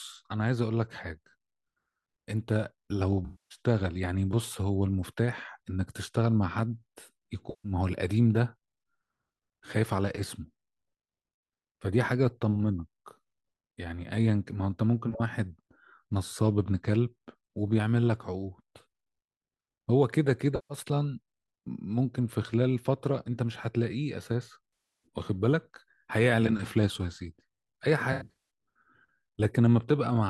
أنا عايز أقول لك حاجة انت لو بتشتغل يعني بص هو المفتاح انك تشتغل مع حد يكون ما هو القديم ده خايف على اسمه فدي حاجة تطمنك يعني أيا ك- ما هو أنت ممكن واحد نصاب ابن كلب وبيعمل لك عقود هو كده كده أصلا ممكن في خلال فترة أنت مش هتلاقيه أساس واخد بالك هيعلن إفلاسه يا سيدي أي حاجة لكن لما بتبقى مع